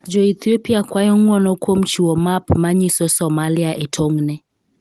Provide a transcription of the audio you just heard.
Jo Ethiopia kwayo ng'wono kuom chiwo map ma nyiso Somalia e tong'ne